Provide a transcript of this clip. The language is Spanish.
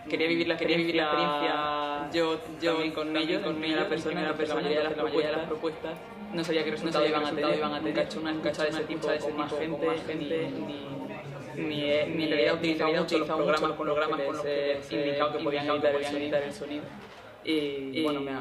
Mm, quería vivir la experiencia yo también con ellos en primera persona, entonces la mayoría de las propuestas no sabía qué resultado iban a tener. Nunca he hecho una escucha de ese tipo con más gente, ni, ni, en realidad he utilizado mucho los programas con los que les he indicado que podían editar el sonido. Y